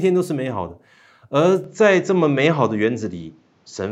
天都是美好的。而在这么美好的园子里，神